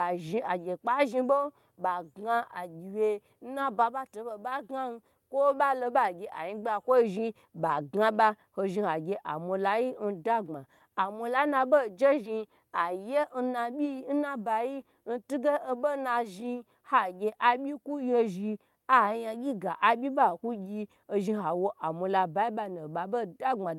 yigba kwo gye ba gyi ba amula yi pyan bo so amula nba sa nsa zhnyi kwo oza wo kwba